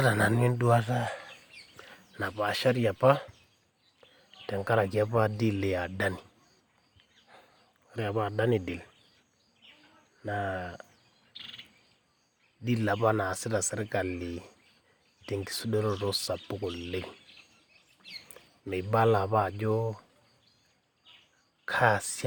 nanu enduata napaashari apa tengaraki apa deal e adani. O re apa adani deal naa deal apa naasita sirkali te nkisudoroto sapuk oleng, meibala apa ajokaa siai